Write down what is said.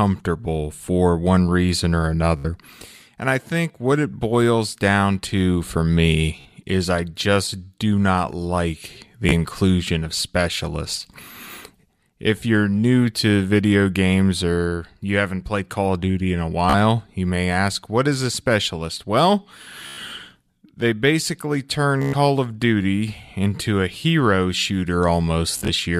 comfortable for one reason or another. And I think what it boils down to for me is I just do not like the inclusion of specialists. If you're new to video games or you haven't played Call of Duty in a while, you may ask, what is a specialist? Well, they basically turned Call of Duty into a hero shooter almost this year,